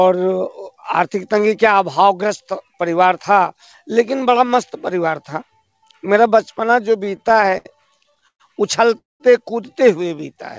और आर्थिक तंगी क्या अभावग्रस्त परिवार था लेकिन बड़ा मस्त परिवार था मेरा बचपना जो बीता है उछलते कूदते हुए बीता है